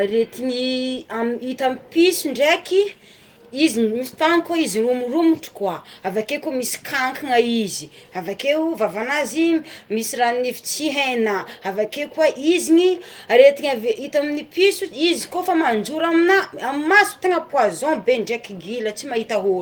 Aretiny aminy hita amin' ny piso ndraiky izy misy tampoko izy romoromotra koà avakeo koa misy kankana izy avakeo vavanazy misy ranonivy tsy hainà avakeo koa iziny aretiny avy ita amigny piso izy ko efa mandrora amigna amigny maso tena poison be ndraiky gila tsy mahita